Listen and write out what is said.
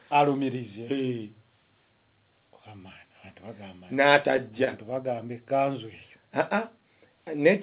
alumirize natajjabagamba ekanzu eyo aa